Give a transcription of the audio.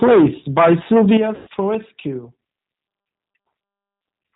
replaced by Silvia Stroescu.